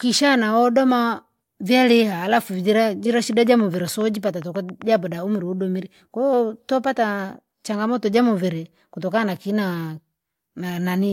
ukishana wodoma, vyaliha harafu jira jira shida jamuviri usujipata tuku japo daumuru udumire, koo twapata, changamoto jamuviri, kutokana na kina, na- nanii